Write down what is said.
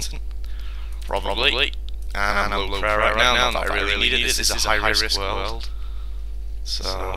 Probably. And I'm low prayer right now, not that I really need it. This is a high risk world. So,